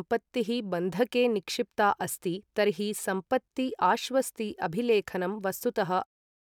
सम्पत्तिः बन्धके निक्षिप्ता अस्ति तर्हि सम्पत्ति आश्वस्ति अभिलेखनम् वस्तुतः आवश्यकं